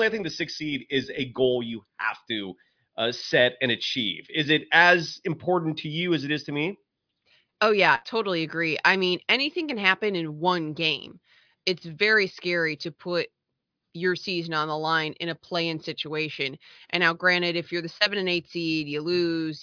I think the six seed is a goal you have to uh, set and achieve. Is it as important to you as it is to me? Oh, yeah, totally agree. I mean, anything can happen in one game. It's very scary to put your season on the line in a play in situation. And now, granted, if you're the seven and eight seed, you lose,